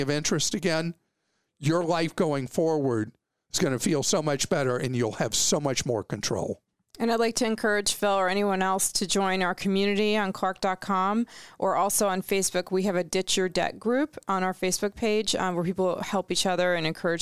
of interest again, your life going forward is going to feel so much better and you'll have so much more control. And I'd like to encourage Phil or anyone else to join our community on Clark.com or also on Facebook. We have a Ditch Your Debt group on our Facebook page um, where people help each other and encourage